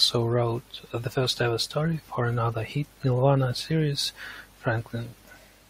also wrote the first ever story for another hit Nelvana series, "Franklin".